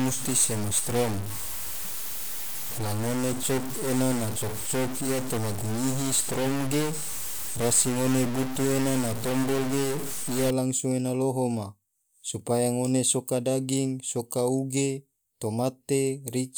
musti sema strom la ngone cok ena na cok-cok ia toma gunyihi strom ge rasi ngone butu ena na tombol ge ia langsung ena loho ma supaya ngone soka daging, soka uge, tomate, rica,